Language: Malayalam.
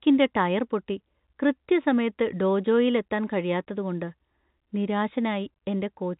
ബൈക്കിന്‍റെ ടയർ പൊട്ടി കൃത്യസമയത്ത് ഡോജോയിൽ എത്താൻ കഴിയാത്തതു കൊണ്ട് നിരാശനായി എന്‍റെ കോച്ച്